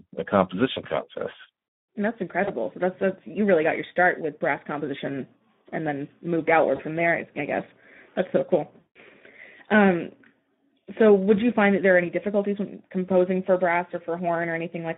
a composition contest. And that's incredible. So that's that's you really got your start with brass composition, and then moved outward from there. I guess that's so cool. Um, so would you find that there are any difficulties when composing for brass or for horn or anything like